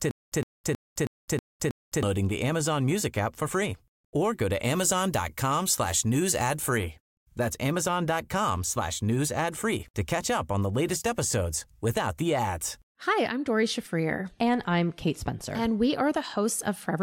downloading the Amazon Music app for free or go to amazon.com slash news ad free. That's amazon.com slash news ad free to catch up on the latest episodes without the ads. Hi, I'm Dori Shafrir. And I'm Kate Spencer. And we are the hosts of Forever